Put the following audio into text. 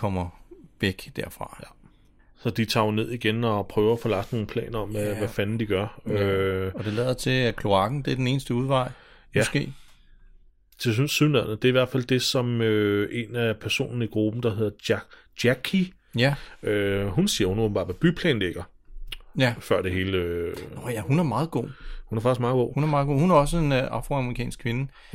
kommer væk derfra. Ja. Så de tager jo ned igen og prøver at få lagt nogle planer om, ja. hvad fanden de gør. Ja. Øh, og det lader til, at kloakken det er den eneste udvej, ja. måske. Til synes synlærende, det er i hvert fald det, som øh, en af personen i gruppen, der hedder Jack, Jackie, ja. øh, hun siger, hun bare byplanlægger ja. før det hele... Øh... Nå ja, hun er meget god. Hun er faktisk meget god. Hun er meget god. Hun er også en øh, afroamerikansk kvinde.